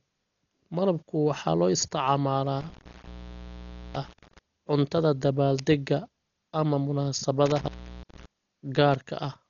malabku waxa loo isticmaalaa cuntada dabbaaldegga ama munaasabadaha gaarka ah.